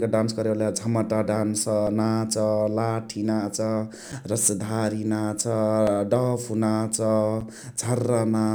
डान्स करै हलही झमटा डान्स नाच, लाठी नाच, रसधारी नाच, अ डफु नाच्, अ झाररा नाछ